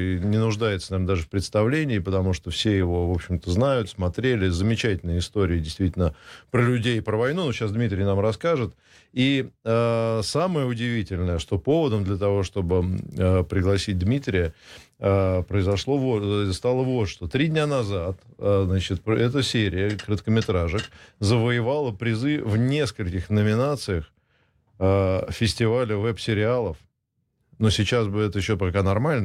не нуждается, наверное, даже в представлении, потому что все его, в общем-то, знают, смотрели. Замечательные истории, действительно, про людей, про войну. Но ну, сейчас Дмитрий нам расскажет. И э, самое удивительное, что поводом для того, чтобы э, пригласить Дмитрия, э, произошло вот, стало вот что. Три дня назад, э, значит, эта серия короткометражек завоевала призы в нескольких номинациях э, фестиваля веб-сериалов но сейчас бы это еще пока нормально